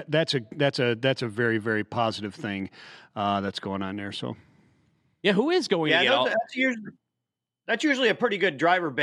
that's a that's a that's a very very positive thing uh, that's going on there. So, yeah, who is going? Yeah, to that's, usually, that's usually a pretty good driver